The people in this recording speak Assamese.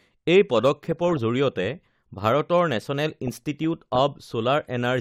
এই পদক্ষেপৰ জৰিয়তে ভাৰতৰ national institute of solar energy